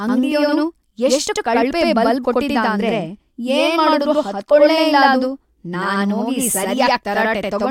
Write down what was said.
ಅಂಗ್ಡಿಯೋನು ಎಷ್ಟ್ ಕಳಪೆ ಬಲ್ಬ್ ಕೊಟ್ಟಿದ್ದಾಂದ್ರೆ ಏನ್ಮಾಡುದ್ರೂ ಹತ್ಕೊಳ್ಲೇ ಇಲ್ಲ ಅದು, ನಾನ್ಹೋಗಿ ಸರ್ಯಾಗ್‌ ತರಾಟೆ